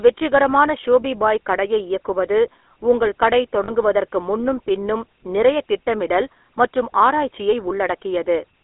வெற்றிகரமான ஷோபிபாய் கடையை இயக்குவது உங்கள் கடை தொடங்குவதற்கு முன்னும் பின்னும் நிறைய திட்டமிடல் மற்றும் ஆராய்ச்சியை உள்ளடக்கியது.